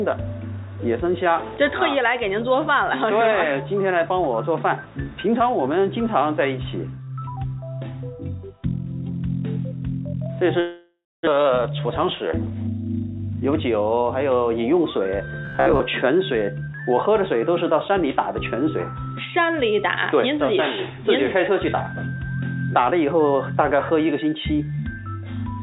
的，野生虾。就特意来给您做饭了。对，今天来帮我做饭。平常我们经常在一起。这个储藏室，有酒，还有饮用水，还有泉水。我喝的水都是到山里打的泉水。山里打？对，自己自己开车去打。打了以后大概喝一个星期。